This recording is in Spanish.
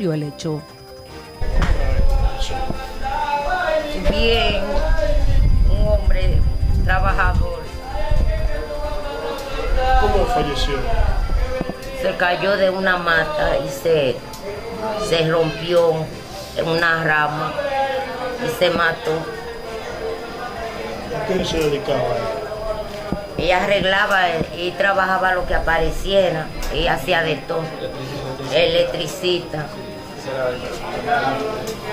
el hecho. falleció? Se cayó de una mata y se, se rompió en una rama y se mató. ¿A qué se dedicaba ella? arreglaba y trabajaba lo que apareciera y hacía de todo. Electricista.